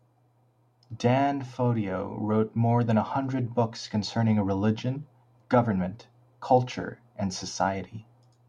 Dan Fodio wrote more than a hundred books concerning religion, government, culture, and society.